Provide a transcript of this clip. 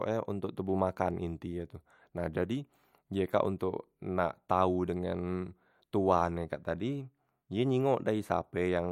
e untuk tebu makan intinyo tu. Nah jadi ye kak untuk nak tau dengan tuan e kak tadi, ye ningok dari sape yang